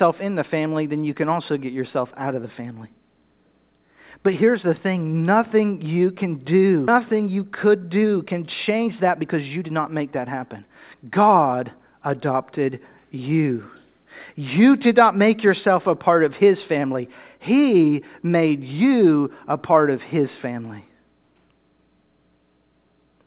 in the family, then you can also get yourself out of the family. But here's the thing nothing you can do Nothing you could do can change that because you did not make that happen. God adopted you. You did not make yourself a part of his family. He made you a part of his family.